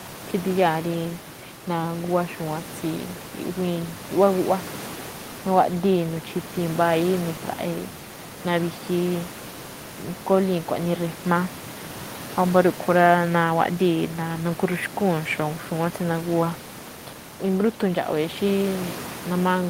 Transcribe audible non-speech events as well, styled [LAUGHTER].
xí ndiyáa̱ rí naguwá xu̱wán tsí i̱ꞌwíin, iꞌwá guꞌwá. [NOISE] nuwaꞌdii̱ nu̱chi̱thii̱n mbayíí, nu̱pra̱ꞌee̱, na̱wi̱ji̱i̱ kólii̱n xkuaꞌnii ri̱jma̱á, wámba̱ rúꞌkhuen rá, nawaꞌdii̱n nagó ruxkuu̱n, xu̱wán tsí naguwá. I̱mbrúthun i̱ndxa̱ꞌwe̱e̱ xí namanguu̱n